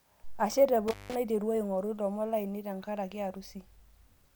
Ashe tepokin aiterua aing'oru ilomon lainei tenkaraka arusi